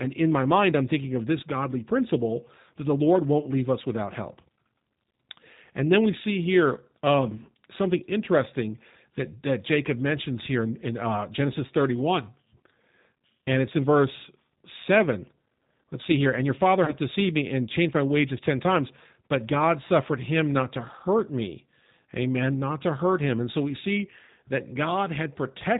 And in my mind, I'm thinking of this godly principle that the Lord won't leave us without help. And then we see here um, something interesting that, that Jacob mentions here in, in uh, Genesis 31. And it's in verse 7. Let's see here. And your father deceived me and changed my wages 10 times, but God suffered him not to hurt me. Amen. Not to hurt him. And so we see that God had